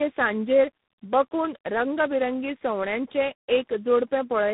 सांजेर बकून रंगबिरंगी सवण्यांचें एक जोडपें पळयलें.